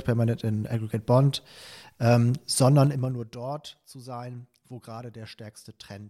permanent in Aggregate Bond, ähm, sondern immer nur dort zu sein, wo gerade der stärkste Trend